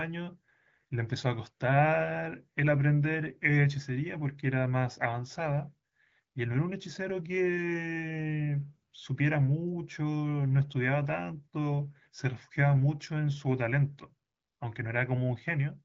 año le empezó a costar el aprender hechicería porque era más avanzada y él no era un hechicero que supiera mucho, no estudiaba tanto, se refugiaba mucho en su talento, aunque no era como un genio,